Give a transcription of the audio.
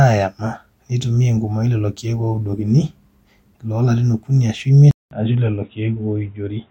naayam neitumia enkumoi lelo keek ooudokini, iloolarin okuni aashu imiet, aashu lelo keek ooijori